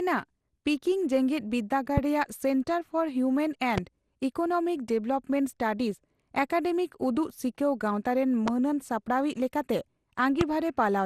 ᱨᱮᱱᱟᱜ ᱯᱤᱠᱤᱝ ᱡᱮᱜᱮᱫᱵᱤᱫᱽᱫᱟᱹᱜᱟᱲ ᱨᱮᱭᱟᱜ centre for human and economic development studies academic ᱩᱫᱩᱜ ᱥᱤᱠᱟᱹᱣ ᱜᱟᱸᱣᱛᱟ ᱨᱮᱱ ᱢᱟᱹᱱᱟᱱ ᱥᱟᱯᱟᱲᱟᱣ ᱤᱪ ᱞᱮᱠᱟᱛᱮ ᱟᱸᱜᱤᱵᱷᱟᱨᱮ ᱯᱟᱞᱟᱣ